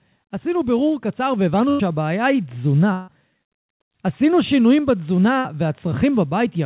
עשינו בירור קצר והבנו שהבעיה היא תזונה. עשינו שינויים בתזונה, והצרכים בבית